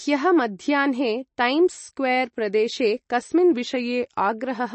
ह्यः मध्याह्ने Times Square प्रदेशे, कस्मिन् विषये आग्रहः